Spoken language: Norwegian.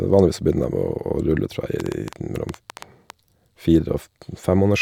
Vanligvis så begynner dem å å rulle, tror jeg, i n når dem fire og f femmånedersalderen.